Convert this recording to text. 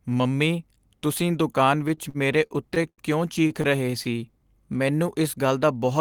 Mummy! ਤੁਸੀਂ ਦੁਕਾਨ ਵਿੱਚ ਮੇਰੇ ਉੱਤੇ ਕਿਉਂ ਚੀਕ ਰਹੇ ਸੀ, ਮੈਨੂੰ ਇਸ ਗੱਲ ਦਾ ਬਹੁਤ